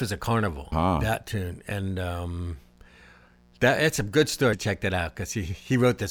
Is a Carnival." uh-huh. that tune. And um, that it's a good story. should check that out because he, he wrote this